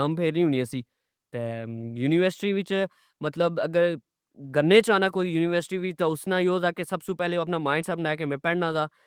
لم پوڑی ہونی سی یونیورسٹی وچ اگر گنے چانا کوئی یونیورسدٹی وچ تہ اسنا یو سا کہ ,سب تو پہلے اپنا مائنڈ سیت بنائے کے میں پڑنا سا